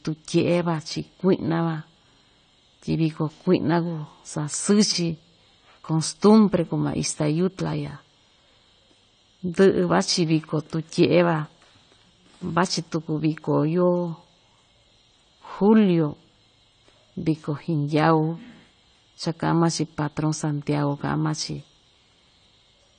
tutye'e van chi kui'na van tyi viko kui'na kuu sa'a sɨɨ‑chi kostumbre kuu maa ixtayutla ya, ndɨ'ɨ vachi viko tutye'e van vachi tuku viko yoo julio viko hndyau cha ka'an maa‑chi patron santiago ka'an maa‑chi